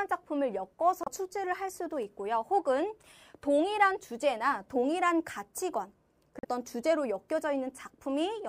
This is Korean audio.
작품을 엮어서 출제를 할 수도 있고요. 혹은 동일한 주제나 동일한 가치관, 그래서 어떤 주제로 엮여져 있는 작품이